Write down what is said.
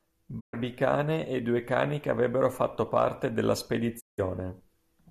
Barbicane e due cani che avrebbero fatto parte della spedizione.